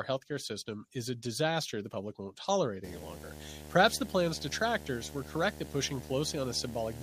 healthcare system is a disaster the public won't tolerate any longer. Perhaps the plan's detractors were correct that pushing Pelosi on a symbolic